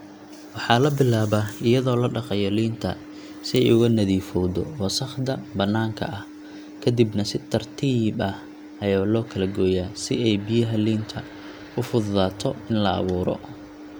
Waxaa la bilaabaa iyadoo la dhaqayo liinta si ay uga nadiifowdo wasakhda bannaanka ah kadibna si tartiib ah ayaa loo kala gooyaa si ay biyaha liinta u fududaato in la awooro.